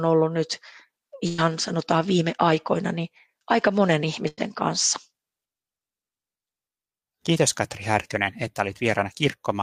ollut nyt ihan sanotaan viime aikoina niin aika monen ihmisen kanssa. Kiitos Katri Härkönen, että olit vieraana Kirkkomaailmalla